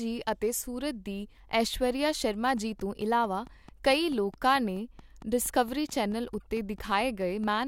ਜੀ ਅਤੇ ਸੂਰਤ ਦੀ ਐਸ਼ਵਰਿਆ ਸ਼ਰਮਾ ਜੀ ਤੋਂ ਇਲਾਵਾ ਕਈ ਲੋਕਾਂ ਨੇ ਡਿਸਕਵਰੀ ਚੈੱਨਲ ਉੱਤੇ ਦਿਖਾਏ ਗਏ, ਮੈਨ